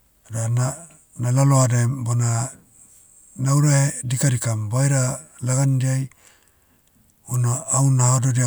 da na- na lalohadaim bona, naurae, dikadikam, vaira, lagandiai, una au na hadodia